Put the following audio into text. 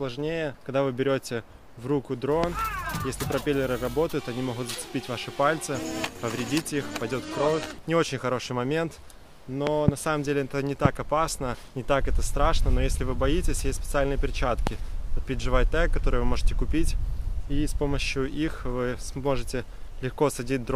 сложнее, когда вы берете в руку дрон, если пропеллеры работают, они могут зацепить ваши пальцы, повредить их, пойдет кровь. Не очень хороший момент, но на самом деле это не так опасно, не так это страшно, но если вы боитесь, есть специальные перчатки от PGY Tech, которые вы можете купить и с помощью их вы сможете легко садить